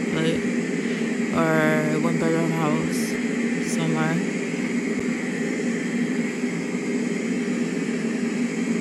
like, or one bedroom house somewhere.